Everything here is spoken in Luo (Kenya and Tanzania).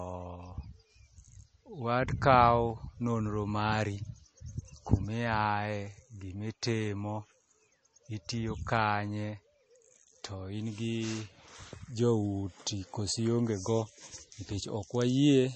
wakawo nonro mari kumiaye, gimitimo, itiyo kanye to in gi jouti kosiiongego nikech okwayie